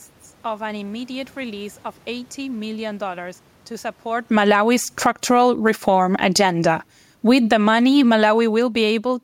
of an immediate release of $80 million to support Malawi's structural reform agenda. With the money, Malawi will be able